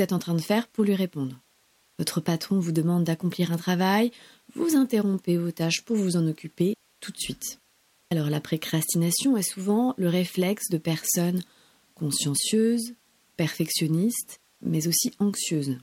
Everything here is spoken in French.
êtes en train de faire pour lui répondre. Votre patron vous demande d'accomplir un travail, vous interrompez vos tâches pour vous en occuper tout de suite. Alors la précrastination est souvent le réflexe de personnes consciencieuses, perfectionnistes, mais aussi anxieuses.